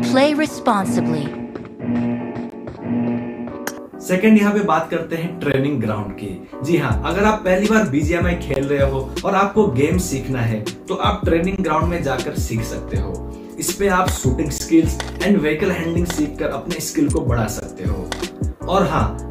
play responsibly second यहाँ पे बात करते हैं ट्रेनिंग ग्राउंड की जी हाँ अगर आप पहली बार बीजीएमआई खेल रहे हो और आपको गेम सीखना है तो आप ट्रेनिंग ग्राउंड में जाकर सीख सकते हो इस पे आप shooting skills and vehicle handling सीखकर अपने स्किल को बढ़ा सकते हो और हाँ